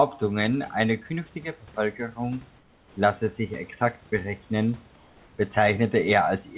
Behauptungen, eine künftige Bevölkerung lasse sich exakt berechnen, bezeichnete er als